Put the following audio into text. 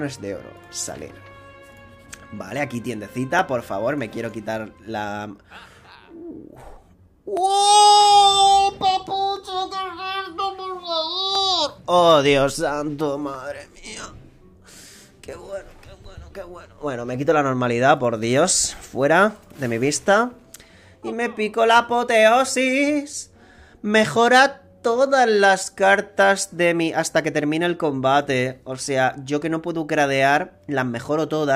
de oro. Salir. Vale, aquí tiendecita, por favor, me quiero quitar la... ¡Uh! ¡Oh, papucho, por favor! ¡Oh, Dios santo, madre mía! Qué bueno, qué bueno, qué bueno. Bueno, me quito la normalidad, por Dios. Fuera de mi vista. Y me pico la apoteosis. Mejora todas las cartas de mi... Hasta que termine el combate. O sea, yo que no puedo gradear, las mejoro todas.